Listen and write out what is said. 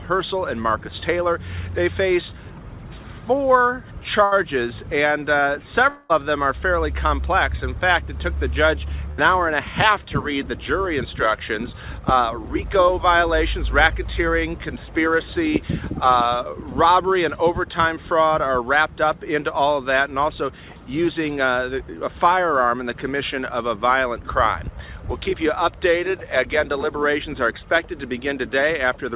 Hersl and Marcus Taylor. They face four charges, and uh, several of them are fairly complex. In fact, it took the judge an hour and a half to read the jury instructions. Uh, RICO violations, racketeering, conspiracy, uh, robbery, and overtime fraud are wrapped up into all of that, and also using uh, the, a firearm in the commission of a violent crime. We'll keep you updated. Again, deliberations are expected to begin today after the